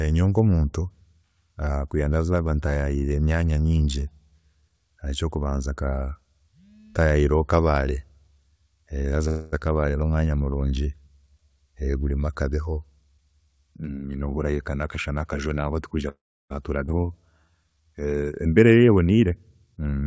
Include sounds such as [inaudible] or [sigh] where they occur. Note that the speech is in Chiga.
[hesitation] Nyowe nkomuntu, kwiiya ndazarwa ntayayiire emyanya mingi, ekyokubanza nka ntayayiireho kabale, [hesitation] haza kabale nomwanya murungi, gurimu akabeho, hiine obu orahike hajwemu nakashana nangwa tikugira ngu hatuuragayo embeho, [hesitation] embeera eriyo eboniire,